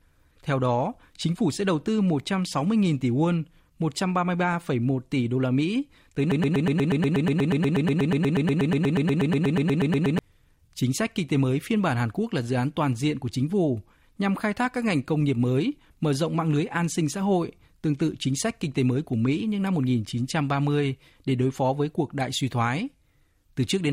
Theo đó, chính phủ sẽ đầu tư 160.000 tỷ won, 133,1 tỷ đô la Mỹ tới năm Chính sách kinh tế mới phiên bản Hàn Quốc là dự án toàn diện của chính phủ nhằm khai thác các ngành công nghiệp mới, mở rộng mạng lưới an sinh xã hội, tương tự chính sách kinh tế mới của Mỹ những năm 1930 để đối phó với cuộc đại suy thoái. Từ trước đến